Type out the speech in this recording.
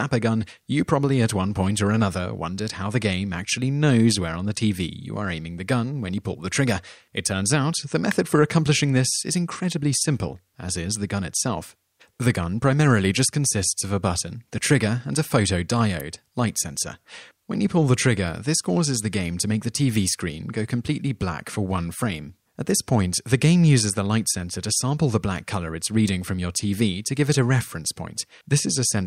Zapper gun, you probably at one point or another wondered how the game actually knows where on the TV you are aiming the gun when you pull the trigger. It turns out the method for accomplishing this is incredibly simple, as is the gun itself. The gun primarily just consists of a button, the trigger, and a photodiode, light sensor. When you pull the trigger, this causes the game to make the TV screen go completely black for one frame, at this point, the game uses the light sensor to sample the black color it's reading from your TV to give it a reference point. This is essential